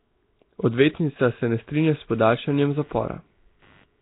Odvetnica se ne strinja s podaljšanjem zapora.